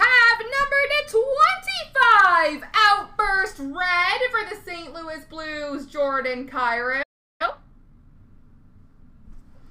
have number 25, Outburst Red for the St. Louis Blues, Jordan Kyrou.